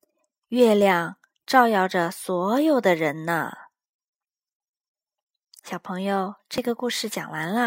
月亮。”照耀着所有的人呢。小朋友，这个故事讲完了，